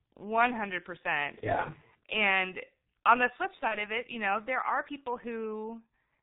100% yeah and on the flip side of it you know there are people who